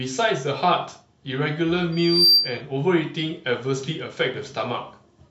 besides the heart irregular meals and overeating adversely affect the stomach